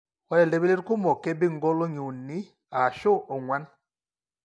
Ore iltipilit kumok kebik inkolong'i uni ashu ong'uan.